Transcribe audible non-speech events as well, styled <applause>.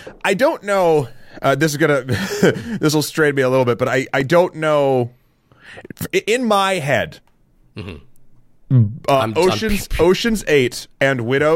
I, don't know. Uh, this is gonna. <laughs> this will strain me a little bit, but I, I don't know in my head. Mm-hmm. Uh, I'm, Oceans, I'm... Oceans Eight, and Widows